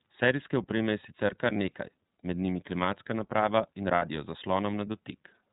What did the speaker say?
Serijske opreme je sicer kar nekaj, med njimi klimatska naprava in radio z zaslonom na dotik.